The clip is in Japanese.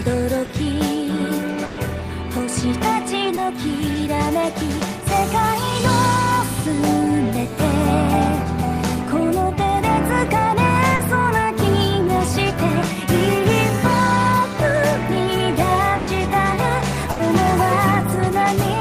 きらめき